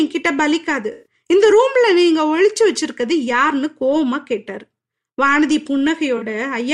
என்கிட்ட பலிக்காது இந்த ரூம்ல நீங்க ஒழிச்சு வச்சிருக்கிறது யாருன்னு கோவமா கேட்டார் வானதி புன்னகையோட ஐயா